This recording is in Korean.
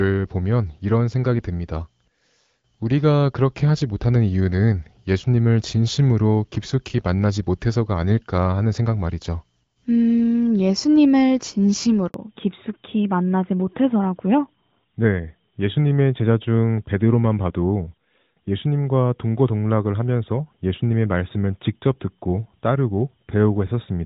보면 이런 생각이 듭니다. 우리가 그렇게 하지 못하는 이유는 예수님을 진심으로 깊숙이 만나지 못해서가 아닐까 하는 생각 말이죠. 음, 예수님을 진심으로 깊숙이 만나지 못해서라고요? 네. 예수님의 제자 중 베드로만 봐도 예수님과 동고동락을 하면서 예수님의 말씀을 직접 듣고 따르고 배우고 했었습니다.